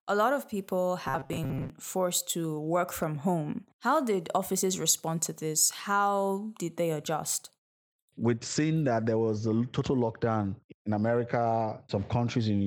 a lot of people have been forced to work from home. How did offices respond to this? How did they adjust? We'd seen that there was a total lockdown in America, some countries in